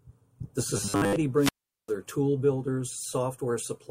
The Society brings tool builders, software suppliers,